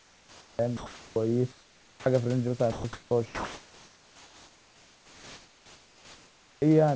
فاهم كويس حاجه في رينج مثلا 2016 ايه يعني